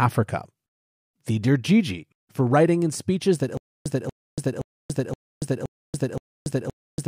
Africa. The Dear Gigi for writing and speeches that